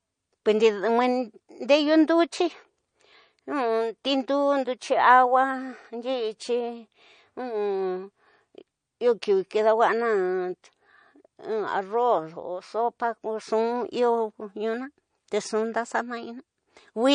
Ndeyu ndeliyi, in tindu, ndeliyi awa, inyliyi, in iyo kiwi. Kidawana- arroz o sopa ko iyo in n a tinuya nda xana in ing